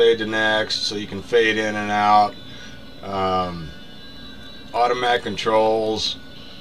fade to next, so you can fade in and out um, automatic controls,